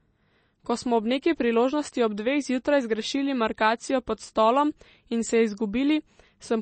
Ko smo ob neki priložnosti ob dveh zjutraj zgrešili markacijo pod Stolom in se izgubili, sem